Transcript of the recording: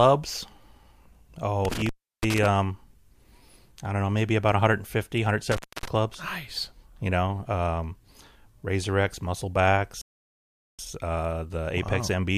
clubs. Oh, Um, I don't know, maybe about 150, 175 clubs. Nice. You know, um, Razr X muscle uh, the Apex wow.